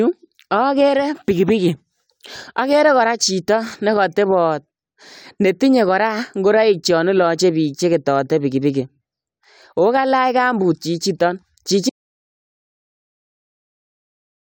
Yuu ii agere pikipiki agere kora chitoo nekatabaat netinye koraa ingoraik chaan ilaachei biik yaan ketetatei pikipiki ooh kalaach kampuut chichitoon chichitoon